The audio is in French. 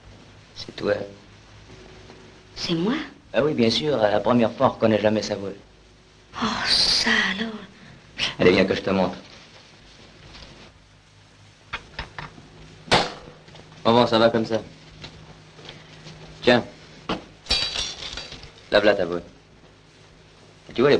C'est toi. C'est moi Ah oui, bien sûr. À la première fois, on reconnaît jamais sa voix. Oh, ça alors. Allez, viens que je te montre. Bon, bon, ça va comme ça. Tiens. Lave-la ta voix. tu vois les